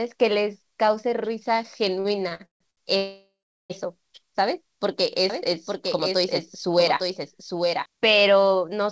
que les cause risa genuina, eso, ¿sabes? Porque es, es, como tú dices, su era. Pero, no